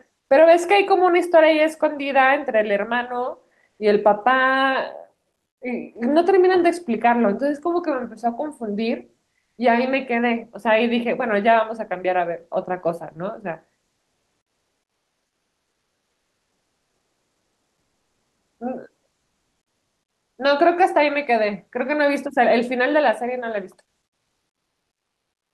pero ves que hay como una historia ahí escondida entre el hermano y el papá y no terminan de explicarlo. Entonces como que me empezó a confundir y ahí me quedé. O sea, ahí dije, bueno, ya vamos a cambiar a ver otra cosa, ¿no? O sea. N- No, creo que hasta ahí me quedé. Creo que no he visto, o sea, el final de la serie no la he visto.